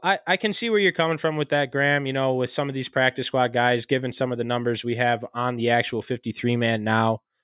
I, I can see where you're coming from with that, Graham. You know, with some of these practice squad guys, given some of the numbers we have on the actual 53 man now.